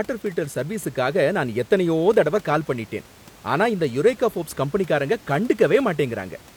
water filter சர்வீஸுக்காக நான் எத்தனையோ தடவ கால் பண்ணிட்டேன், ஆனா இந்த யுரேகா ஃபோர்ப்ஸ் கம்பெனிகாரங்க கண்டுக்கவே மாட்டேங்கறாங்க,